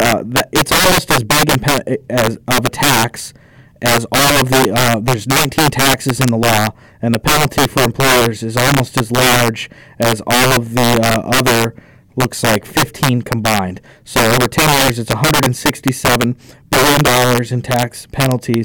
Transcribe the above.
uh, that it's almost as big in pen, as of a tax as all of the uh, there's 19 taxes in the law and the penalty for employers is almost as large as all of the uh, other looks like 15 combined so over 10 years it's 167 billion dollars in tax penalties